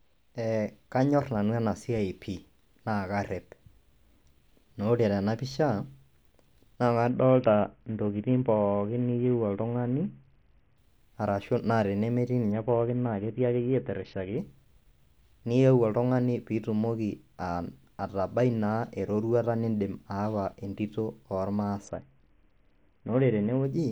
Eeh kanyor nanu ena siai pih naa karep naa ore tena pisha naa kadolita intokitin pooki niyieu oltung'ani arashuu naa tenemetii ninye pooki naa ketii akeyie aitirishaki niyieu oltung'ani piitumoki atabai naa eroruata nindim aawa entito oormaasai naa ore tenewueji